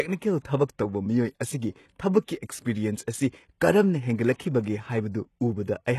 technical ꯊꯕꯛ ꯇꯧꯕ ꯃꯤꯑꯣꯏ ꯑꯁꯤꯒꯤ ꯊꯕꯛꯀꯤ ꯑꯦꯛꯁꯄꯤꯔꯤꯌꯦꯟꯁ ꯑꯁꯤ ꯀꯔꯝꯅ ꯍꯦꯟꯒꯠꯂꯛꯈꯤꯕꯒꯦ ꯍꯥꯏꯕꯗꯨ ꯎꯕꯗ